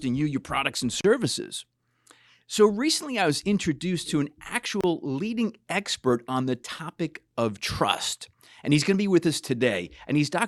in you, your products and services. So recently I was introduced to an actual leading expert on the topic of trust. And he's going to be with us today. And he's Dr.